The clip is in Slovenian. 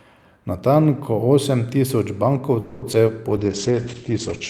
Natanko osem tisoč bankovcev po deset tisoč.